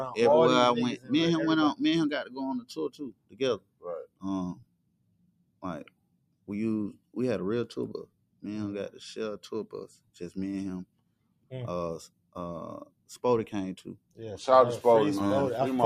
around Everywhere all these I went. me and him went on. Me and him got to go on the tour too together. Right. Um, like we used, we had a real tour bus. Me and him got to share a tour bus. Just me and him. Mm. Uh, uh, Spodee came too. Yeah, shout out to Spodee, man. Spodee. He my